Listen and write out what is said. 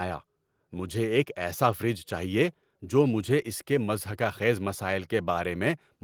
آیا۔ مجھے ایک ایسا فریج چاہیے جو مجھے اس کے مضحکہ خیز مسائل کے بارے میں